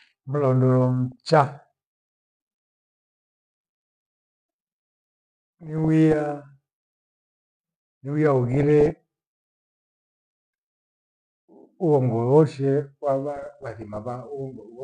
Mlondo mcha. Niwiya, ughire uongo woshe kwava wathima vahongo luwoko